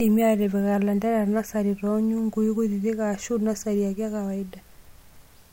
Keidimi aatipiki lanterera nasari too nyungui kutitk aashu nasari ake e kawaida.